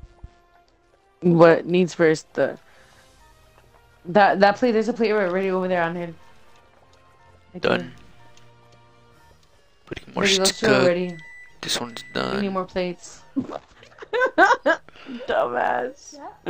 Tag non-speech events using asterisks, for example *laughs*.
What needs first? The that that plate. There's a plate already over there on him. I done. Can... Putting more Ready, those two already. This one's done. We need more plates. *laughs* Dumbass. Shut